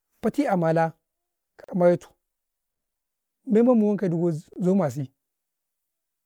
fati a mala ka mai tu, men man mu wau ko dugo zo masi,